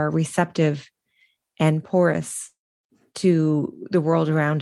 receptive and porous to the world around